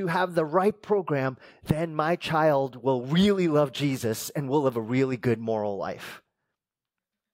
have the right program, then my child will really love Jesus and will live a really good moral life.